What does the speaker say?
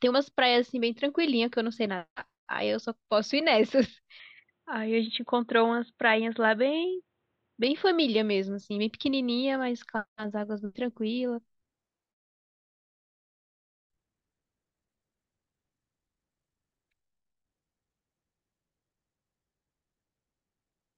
Tem umas praias assim bem tranquilinha que eu não sei nada. Aí eu só posso ir nessas. Aí a gente encontrou umas prainhas lá bem, bem família mesmo, assim, bem pequenininha, mas com as águas bem tranquilas.